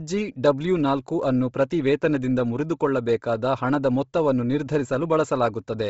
ಅರ್ಜಿ ಡಬ್ಲ್ಯೂ ನಾಲ್ಕು ಅನ್ನು ಪ್ರತಿ ವೇತನದಿಂದ ಮುರಿದುಕೊಳ್ಳಬೇಕಾದ ಹಣದ ಮೊತ್ತವನ್ನು ನಿರ್ಧರಿಸಲು ಬಳಸಲಾಗುತ್ತದೆ.